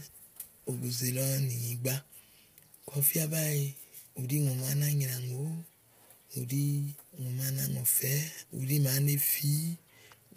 ògòzè lɔ nìnyìgba, kɔ fía báe ù ɖi ùŋò màa na nyrà ùŋòó, ù ɖi ùŋò màa na ŋɔ̀fɛ̀ɛ́, ùɖi ùŋò màa ne fií.